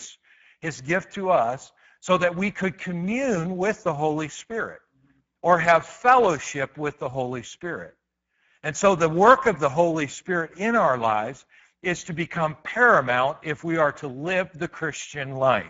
his gift to us so that we could commune with the Holy Spirit or have fellowship with the Holy Spirit. And so the work of the Holy Spirit in our lives is to become paramount if we are to live the Christian life.